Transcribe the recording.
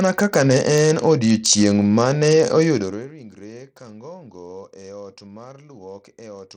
mana kaka ne en e odiechieng’ ma ne oyudoree ringre Kangogo e ot mar lwok e ot